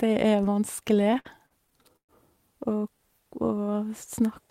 det er vanskelig å ko å snakke